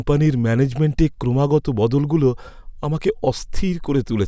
কোম্পানির ম্যানেজমেন্টে ক্রমাগত বদলগুলো আমাকে অস্থির করে তুলেছে।